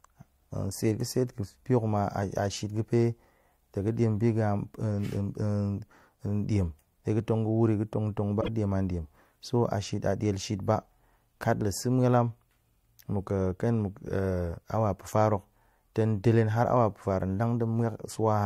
seet ga̱ seet ga̱ pi ma a a shit ga̱ pe tong ga̱ ɗiam bi ga̱ de ga̱ tong ga̱ wur gə tong tong diam an diam, so a shit a ɗiel shit ba kat la sa̱ mualam muk ƙen muk hour pa̱far hok ten del hen har hour pa̱far hok tong lang dem muak swa